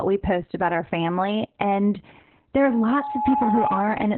we post about our family and there are lots of people who aren't and